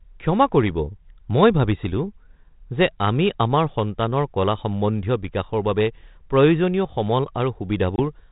ক্ষমা কৰিব? মই ভাবিছিলো যে আমি আমাৰ সন্তানৰ কলা সম্বন্ধীয় বিকাশৰ বাবে প্ৰয়োজনীয় সমল আৰু সুবিধাবোৰ